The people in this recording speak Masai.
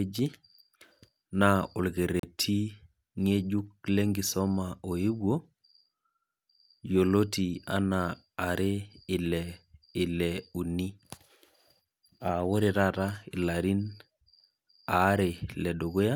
naa olkereti ng'ejuk lenkisuma iyioloti enaa, are ile ile uni, aa ore taa ilarin are ledukuya